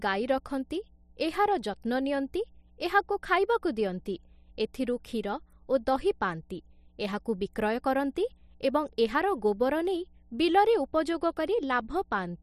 ଗାଈ ରଖନ୍ତି, ଏହାର ଯତ୍ନ ନିଅନ୍ତି, ଏହାକୁ ଖାଇବାକୁ ଦିଅନ୍ତି, ଏଥିରୁ କ୍ଷୀର ଓ ଦହି ପାଆନ୍ତି, ଏହାକୁ ବିକ୍ରୟ କରନ୍ତି ଏବଂ ଏହାର ଗୋବର ନେଇ ବିଲରେ ଉପଯୋଗ କରି ଲାଭ ପାଆନ୍ତି